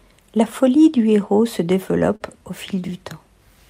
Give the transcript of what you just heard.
La folie du héros se développe au fil du temps.